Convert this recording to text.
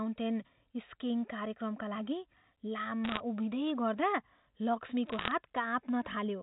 Mountain skiing कार्यक्रमका लागि लाममा उभिँदै गर्दा लक्ष्मीको हात काँप्न थाल्यो।